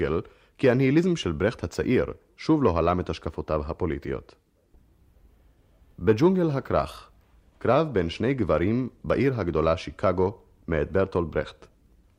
כי הניהיליזם של ברכט הצעיר שוב לא הלם את השקפותיו הפוליטיות. בג'ונגל הכרך, קרב בין שני גברים בעיר הגדולה שיקגו מאת ברטול ברכט.